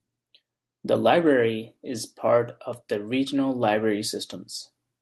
The library is a part of the regional library systems.